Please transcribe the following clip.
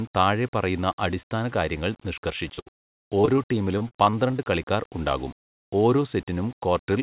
താഴെപ്പറയുന്ന അടിസ്ഥാന കാര്യങ്ങൾ നിഷ്കർഷിച്ചു. ഓരോ ടീമിലും പന്ത്രണ്ട് കളിക്കാർ ഉണ്ടാകും, ഓരോ സെറ്റിനും കോർട്ടിൽ